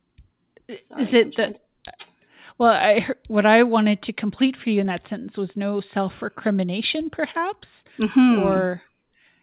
Sorry, is it that well i what i wanted to complete for you in that sentence was no self-recrimination perhaps mm-hmm. or